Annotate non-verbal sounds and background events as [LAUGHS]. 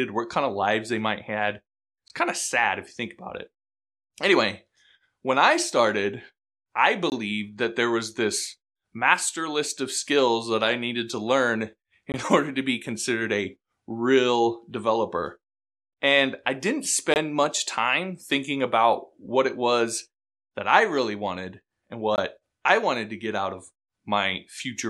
what kind of lives they might had. It's kind of sad if you think about it. Anyway, when I started, I believed that there was this master list of skills that I needed to learn in [LAUGHS] order to be considered a real developer. And I didn't spend much time thinking about what it was that I really wanted and what I wanted to get out of my future